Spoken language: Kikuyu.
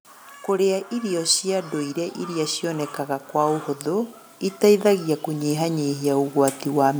Kũrĩa irio cia ndũire iria cionekaga kwa ũhũthũ iteithagia kũnyihanyihia ũgwati wa